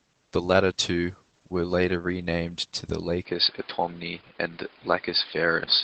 The later two were later renamed to the Lacus Autumni and Lacus Veris.